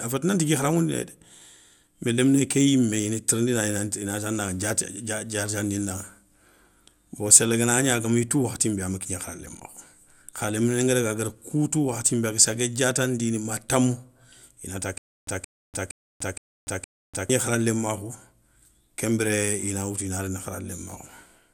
bé. A fati nanti i gui kharaŋoundi néy dé, mé léminé ké yimé i na tirindini ya. ina tirindi i na tanda diaté, diatandi nda. Bo seli ganagni agami tou wakhati nbe ama kigné khara lémakhou. Kha lemine nga daga a gada kou tou wakhatinbé a ga sagué diatandini ma tamou. ina ti a kigne khara lemakhou ke mbire ina woutou ina deni khara lemakhou.